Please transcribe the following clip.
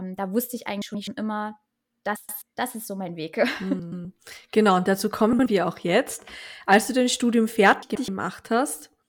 ähm, da wusste ich eigentlich schon immer, dass das ist so mein Weg. Hm. Genau, und dazu kommen wir auch jetzt. Als du dein Studium fertig gemacht hast,